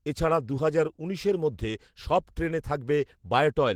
এছাড়া দুহাজার উনিশের মধ্যে সব ট্রেনে থাকবে বায়ো টয়লেট৷